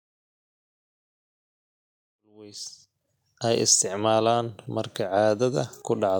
waxaa lasinihayaa always ay isticmalan marki cadada kudacdho.